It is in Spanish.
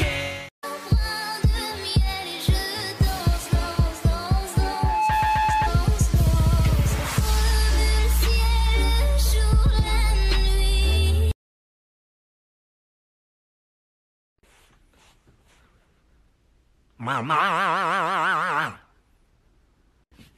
Mamá.